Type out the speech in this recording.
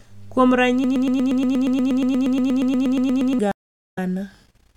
Kuom ranyisi, sigana